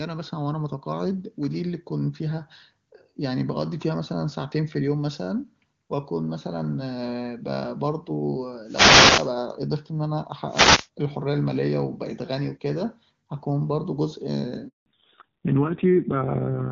مثلا وانا متقاعد ودي اللي تكون فيها يعني بقضي فيها مثلا ساعتين في اليوم مثلا واكون مثلا آه، ب- برضو آه، لو انا بقى, بقى قدرت ان انا احقق الحرية المالية وبقيت غني وكده هكون برضو جزء آه، من وقتي ب-